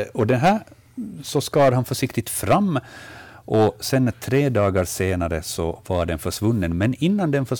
och det här så skar han försiktigt fram och sen tre dagar senare så var den försvunnen, men innan den